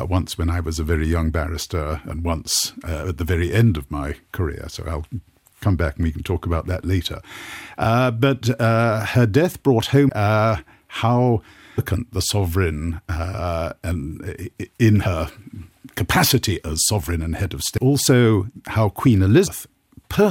once when I was a very young barrister, and once uh, at the very end of my career. So I'll come back and we can talk about that later. Uh, but uh, her death brought home uh, how significant the sovereign uh, and in her capacity as sovereign and head of state, also how Queen Elizabeth